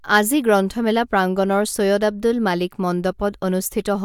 আজি গ্ৰন্থমেলা প্ৰাংগণৰ ছৈয়দ আব্দুল মালিক মণ্ডপত অনুষ্ঠিত